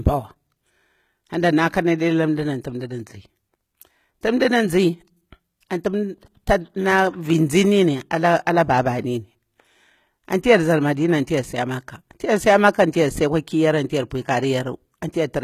pauwa antu mda na kanadi ala mdani tum mdazi antu tana virzi ala babani antu yarza madina antu yarsi aha makka to yarza madina antu yarsi aha makka antu yar akwa kir puyi kariyaru antu yar tura